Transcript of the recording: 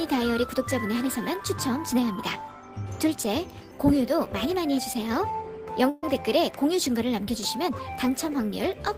다이어리 구독자분에 한해서만 추첨 진행합니다. 둘째, 공유도 많이 많이 해주세요. 영상 댓글에 공유 증거를 남겨주시면 당첨 확률